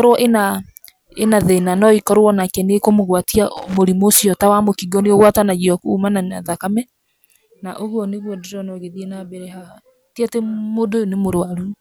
ĩna thĩna no ĩkorwo onake nĩ ĩkũmũgwatia mũrimũ ũcio. Ta wa mũkingo nĩ ũgwatanagio kumana na thakame na ũguo nĩguo ndĩrona ũgĩthiĩ na mbere haha. Tiatĩ mũndũ ũyũ nĩ mũrwaru